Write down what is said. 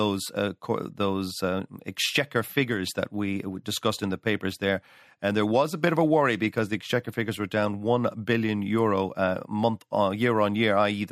those uh, co- those uh, exchequer figures that we uh, discussed in the papers there, and there was a bit of a worry because the exchequer figures were down one billion euro uh, month on, year on year, i.e., the